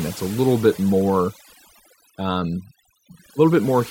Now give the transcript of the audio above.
that's a little bit more um, a little bit more